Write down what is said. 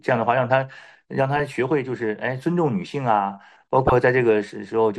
这样的话让他让他学会就是，哎，尊重女性啊。包括在这个时时候，就